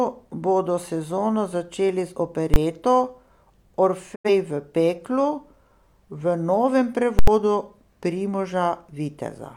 bodo sezono začeli z opereto Orfej v peklu v novem prevodu Primoža Viteza.